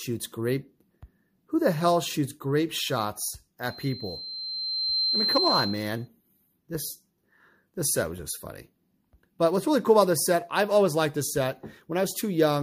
shoots grape. Who the hell shoots grape shots at people? I mean, come on, man. This this set was just funny. But what's really cool about this set, I've always liked this set. When I was too young,